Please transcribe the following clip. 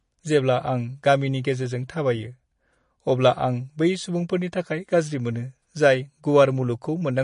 जेब्ला आं गामिनि गेजेरजों थाबायो, अब्ला आं बै सुबुंफोरनि थाखाय गाज्रि मोनो, जाय गुवार मुलुगखौ